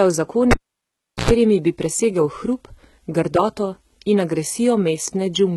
o zakonih, katerimi bi presegel hrup, grdoto in agresijo mestne